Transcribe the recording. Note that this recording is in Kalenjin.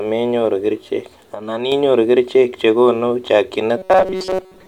menyuru kerichek, anan inyoru kerichek che konu chakchinet ab isop